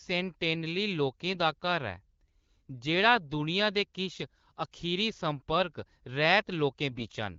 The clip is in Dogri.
सेंटिनली लोकें दा घर ऐ, जेह्‌‌ड़ा दुनिया दे किश अखीरी संपर्क रैह्‌त लोकें बिच्चा न।